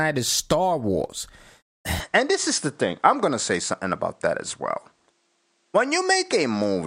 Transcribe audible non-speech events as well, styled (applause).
Snyder's Star Wars. (clears throat) And this is the thing, I'm gonna say something about that as well. When you make a movie,